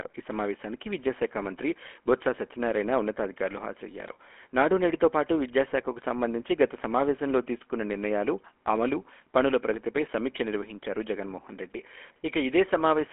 ఈ సమావేశానికి విద్యాశాఖ మంత్రి బొత్స సత్యనారాయణ ఉన్నతాధికారులు హాజరయ్యారు నాడు నేడుతో పాటు విద్యాశాఖకు సంబంధించి గత సమావేశంలో తీసుకున్న నిర్ణయాలు అమలు పనుల ప్రగతిపై సమీక్ష నిర్వహించారు జగన్మోహన్ రెడ్డి ఇక ఇదే సమావేశంలో